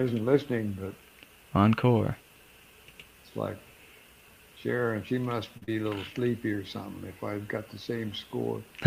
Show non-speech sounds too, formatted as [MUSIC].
isn't listening, but. Encore. It's like Sharon, she must be a little sleepy or something if I've got the same score. [LAUGHS]